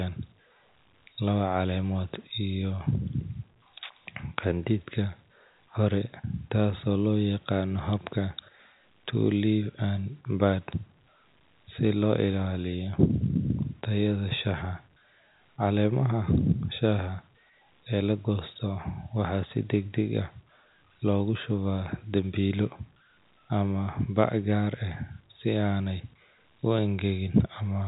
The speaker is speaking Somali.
laba caleemood iyo qanjidhka kore, taasoo loo yaqaan habka two leaves and a bud, si loo ilaaliyo tayada shaaha. Caleemaha shaaha ee la goosto waxaa si degdeg ah loogu shubaa dambiilo ama bac gaar ah si aanay u engegin ama